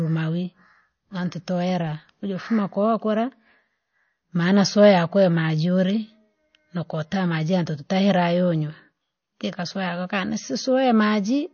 wairuma vii, antotoera ujaufuma kuwa kura, maana swea akwe majuri, nokote amaji antoto tahera ayunywi, tikaswea kakana sisiwema maji,